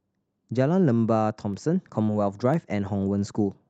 Jalan Lembah Thomson Commonwealth Drive and Hong Wen School